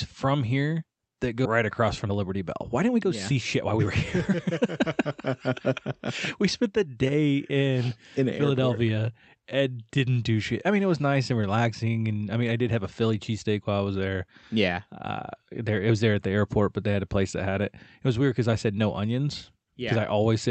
from here that goes right across from the Liberty Bell. Why didn't we go yeah. see shit while we were here? we spent the day in, in Philadelphia and didn't do shit. I mean, it was nice and relaxing, and I mean, I did have a Philly cheesesteak while I was there. Yeah, uh, there it was there at the airport, but they had a place that had it. It was weird because I said no onions. Yeah, because I always